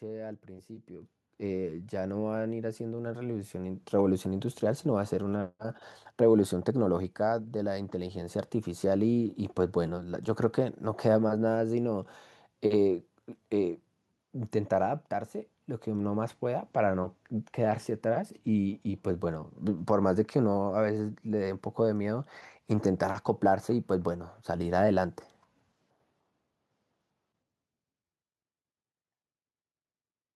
hice al principio. Eh, ya no van a ir haciendo una revolución, in- revolución industrial, sino va a ser una revolución tecnológica de la inteligencia artificial y, y pues bueno, la- yo creo que no queda más nada sino eh, eh, intentar adaptarse lo que uno más pueda para no quedarse atrás y, y, pues bueno, por más de que uno a veces le dé un poco de miedo, intentar acoplarse y pues bueno, salir adelante.